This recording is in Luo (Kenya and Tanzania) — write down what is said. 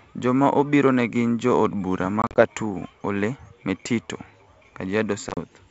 Joma obiro ne gin jo od bura ma Katoo ole Metito (Kajiado South),